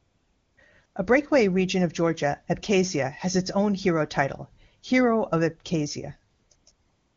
A breakaway region of Georgia, Abkhazia, has its own hero title, "Hero of Abkhazia".